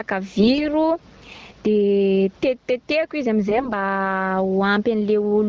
sakaviro, de tetitetehako izy am’zay mba ho ampy an’le olo